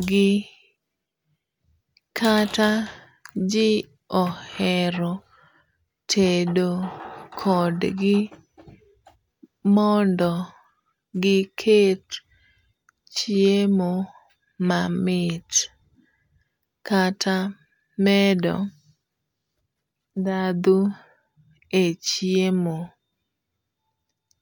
gi kata ji ohero tedo kod gi mondo giket chiemo mamit kata medo dhadho e chiemo.